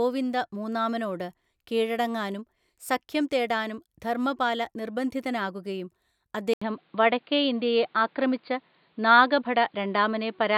ഗോവിന്ദ മൂന്നാമനോട്‌ കീഴടങ്ങാനും, സഖ്യം തേടാനും ധർമ്മപാല നിർബന്ധിതനാകുകയും, അദ്ദേഹം വടക്കേ ഇന്ത്യയെ ആക്രമിച്ച് നാഗഭട രണ്ടാമനെ